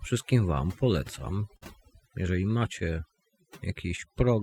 wszystkim wam polecam, jeżeli macie jakiś program